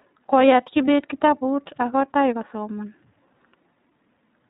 koyat kibet kitabut ako taiy kosoman